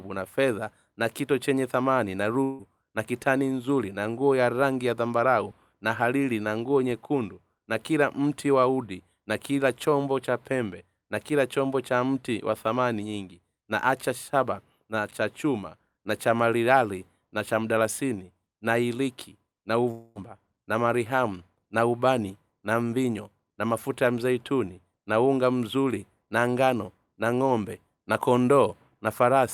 na fedha na kito chenye thamani na ruru na kitani nzuri na nguo ya rangi ya dhambarau na halili na nguo nyekundu na kila mti wa udi na kila chombo cha pembe na kila chombo cha mti wa thamani nyingi na acha shaba na cha chuma na cha marilali na cha mdalasini na iliki na uvumba na marihamu na ubani na mvinyo na mafuta ya mzeituni na unga mzuri na ngano na ng'ombe na kondoo na farasi